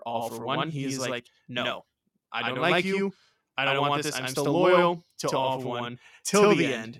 All for One. He is like, no, I don't like you. I don't want this. I'm still loyal to All for One till the end.